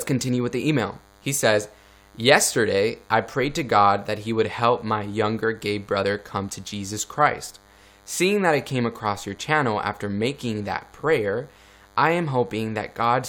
continue with the email. He says, Yesterday, I prayed to God that He would help my younger gay brother come to Jesus Christ. Seeing that I came across your channel after making that prayer, I am hoping that God